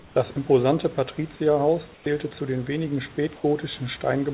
Das imposante Patrizierhaus zählte zu den wenigen spätgotischen Steingebäuden